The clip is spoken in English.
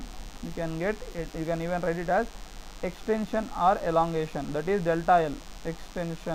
you can get it you can even write it as extension or elongation that is delta L extension